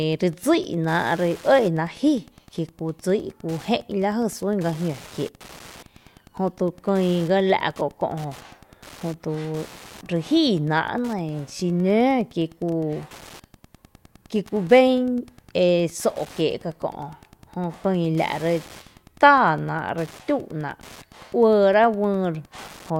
re dsí’ná’ re ɇɇnáa’ jí kí kú dsíi’ kú jé’n lajy sún ga jñǿ kiee’ jötu kyy gá la’ kakö’ jötu re jíi náa’ nɇɇ xi nǿǿ kí kuu kí kú ben eso’ kiee’ ka kö’, jö kÿÿ la’ re táá náá’ re túú’ náa’ re uɇɇ ráa’ uÿÿ re